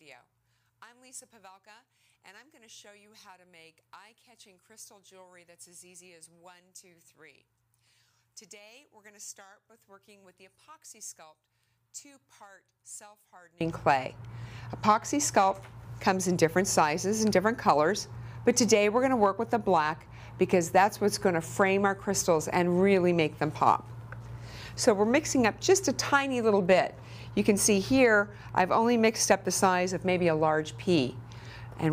Studio. I'm Lisa Pavelka and I'm going to show you how to make eye-catching crystal jewelry that's as easy as one, two, three. Today we're going to start with working with the Apoxie Sculpt two-part self-hardening clay. Apoxie Sculpt comes in different sizes and different colors, but today we're going to work with the black because that's what's going to frame our crystals and really make them pop. So we're mixing up just a tiny little bit. You can see here, I've only mixed up the size of maybe a large pea. And